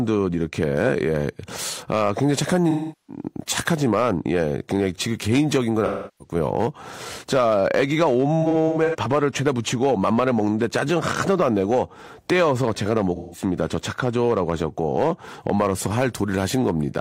듯 이렇게 예. 아, 굉장히 착한 착하지만 예, 굉장히 지금 개인적인 건 같고요. 자, 아기가 온몸에 밥알을 죄다 붙이고 만만을 먹는데 짜증 하나도 안 내고 떼어서 제가 다 먹고 있습니다. 저 착하죠라고 하셨고 엄마로서 할 도리를 하신 겁니다.